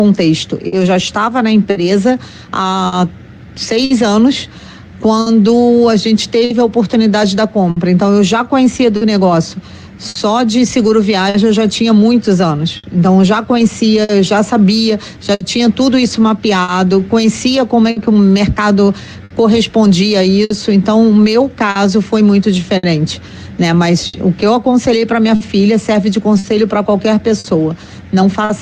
contexto, eu já estava na empresa há seis anos quando a gente teve a oportunidade da compra. Então eu já conhecia do negócio só de seguro viagem eu já tinha muitos anos. Então já conhecia, já sabia, já tinha tudo isso mapeado, conhecia como é que o mercado correspondia a isso. Então o meu caso foi muito diferente, né? Mas o que eu aconselhei para minha filha serve de conselho para qualquer pessoa. Não faça